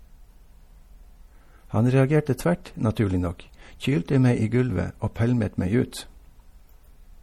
Han reagerte tvert, naturlig nok, kylte meg i gulvet og pælmet meg ut.